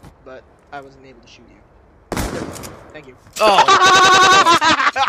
but I wasn't able to shoot you. Thank you. Oh!